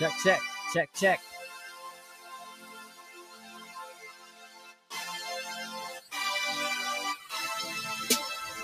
Check, check, check, check.